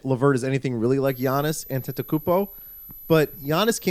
LeVert is anything really like Giannis Antetokounmpo, but Giannis can't